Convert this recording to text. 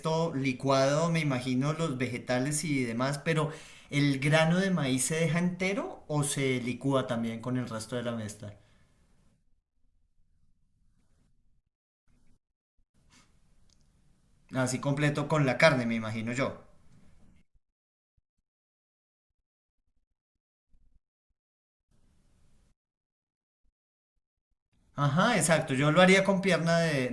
esto licuado, me imagino, los vegetales y demás, pero ¿el grano de maíz se deja entero o se licúa también con el resto de la mezcla? Así completo con la carne, me imagino yo. Ajá, exacto. Yo lo haría con pierna de,